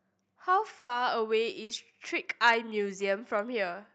how far away is Trick Eye Museum from here